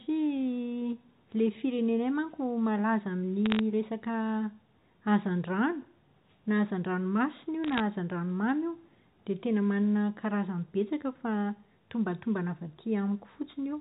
ilay firenenay manko malaza amin'ny resaka hazan-drano na hazan-dranomasina io na hazan-dranomamy io dia tena manana karazany betsaka fa tombatombanan avy aty amiko fotsiny io.